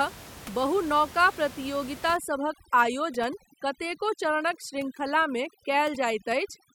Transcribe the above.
बहु नौका प्रतियोगितासभक आयोजन कतेको चरणक शृंखलामे कयल जाइत अछि